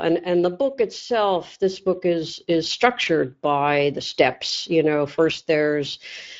and and the book itself this book is is structured by the steps you know first there's